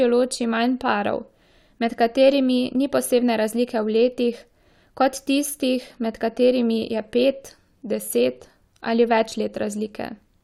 loči manj parov, med katerimi ni posebne razlike v letih, kot tistih, med katerimi je pet, deset ali več let razlike.